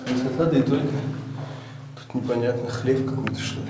Красота, да и только. Тут непонятно, хлеб какой-то, что ли.